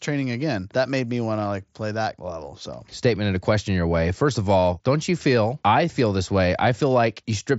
training again. That made me want to like play that level. So, statement and a question your way. First of all, don't you feel, I feel this way. I feel like you stripped